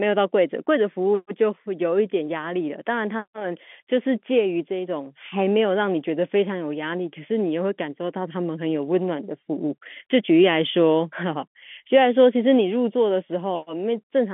没有到柜子，柜子服务就会有一点压力了。当然，他们就是介于这一种还没有让你觉得非常有压力，可是你又会感受到他们很有温暖的服务。就举例来说，哈哈，举例来说，其实你入座的时候，因为正常